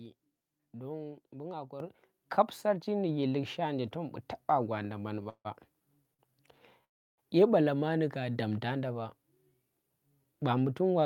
don mbu nga kor kab sarchi nike ligsha nje tom ɓu taɓa gwanda mbangba, ye balama ndi ka damta nda ɓa, ba mbu tung